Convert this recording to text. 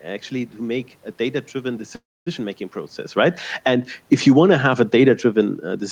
actually to make a data driven decision making process right and if you want to have a data driven uh, decision making